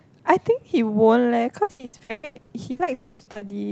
I think he won't leh cause he's very he likes study